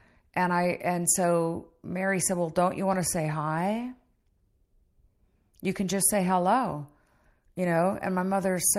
And I and so Mary said, Well, don't you want to say hi? You can just say hello. You know, and my mother